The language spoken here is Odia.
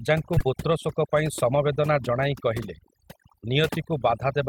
ରାଜାଙ୍କୁ ପୁତ୍ରଶୋକ ପାଇଁ ସମବେଦନା ଜଣାଇ କହିଲେ, ନିୟତିକୁ ବାଧା